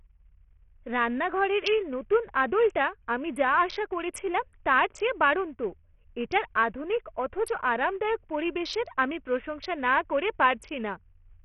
রান্নাঘরের এই নতুন আদলটা আমি যা আশা করেছিলাম তার চেয়ে বাড়ন্ত; এটার আধুনিক অথচ আরামদায়ক পরিবেশের আমি প্রশংসা না করে পারছি না।